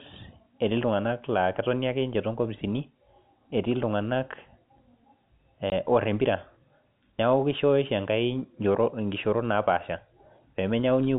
etii iltung'anak laa ketoni ake ninche toonkopisini, etii iltung'anak oorr empira neeku keishooyo oshi enkai nkishoorot naapaasha pemenyanyuku